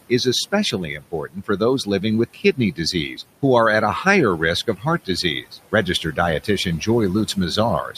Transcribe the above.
is especially important for those living with kidney disease who are at a higher risk of heart disease. Registered dietitian Joy Lutz Mazar,